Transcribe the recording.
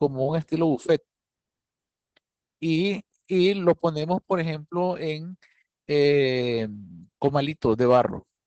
como un estilo buffet. Y, y lo ponemos, por ejemplo, en eh, comalitos de barro.